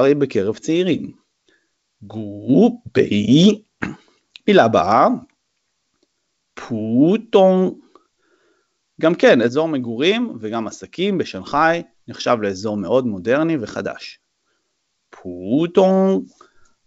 בקרב צעירים. גרופי, מילה הבאה, פוטונג. גם כן, אזור מגורים וגם עסקים בשנגחאי נחשב לאזור מאוד מודרני וחדש. פוטונג.